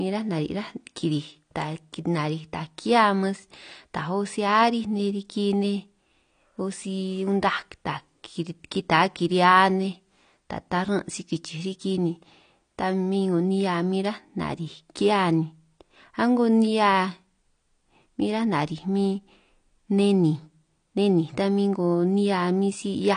min ráj nari' ráj kirij taj kij na'rij taj ki'hia man, ta oj si arij nej riki nej oj si untaj ta kiri' kita kiri'hia nej, ta taran' si kichij riki ni ta min 'ngo nihia min ráj nariij ki'hia ni, a'ngo nihia min ránj nariij min neninj neninj ta min 'ngo nihia min si 'hiaj